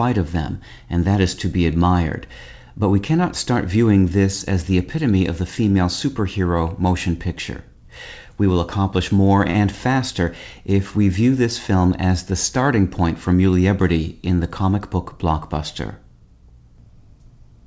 of them, and that is to be admired. But we cannot start viewing this as the epitome of the female superhero motion picture. We will accomplish more and faster if we view this film as the starting point for muliebrity in the comic book blockbuster.